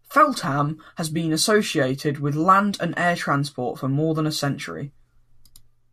Feltham has been associated with land and air transport for more than a century.